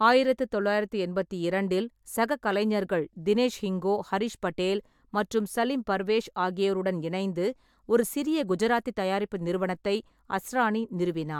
ஆயிரத்து தொள்ளாயிரத்து எண்பத்தி இரண்டில், சக கலைஞர்கள் தினேஷ் ஹிங்கோ, ஹரிஷ் பட்டேல் மற்றும் சலீம் பர்வேஸ் ஆகியோருடன் இணைந்து ஒரு சிறிய குஜராத்தி தயாரிப்பு நிறுவனத்தை அஸ்ரானி நிறுவினார்.